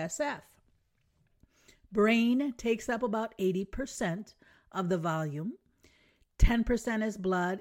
CSF. Brain takes up about 80% of the volume. 10% is blood